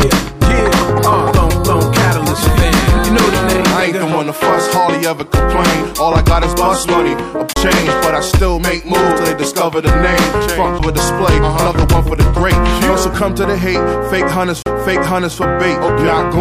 bus money, a change, but I still make moves till they discover the name. Front cover display, another one for the great. Don't succumb to the hate, fake hunters for bait. Oh yeah, not